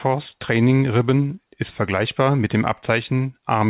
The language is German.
Force Training Ribbon ist vergleichbar mit dem Abzeichen Army